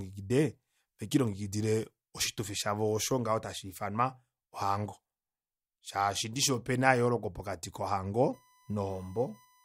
vakalongekide vekiilongekidile oshitufi shavo oosho ngaho tashiifanwa ohango shaashi ndishi opena eyooloko pokati kohango nohombo